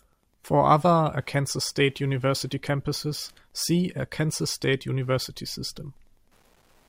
For other Arkansas State University campuses, see Arkansas State University System.